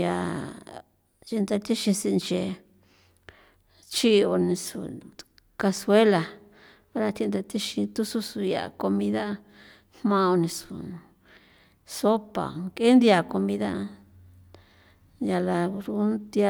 nchia nche tha thixinche chi' oniso cazuela nda thinda thixin tusoso yaa comidaa jma onise sopa, ke nthia comida yala burun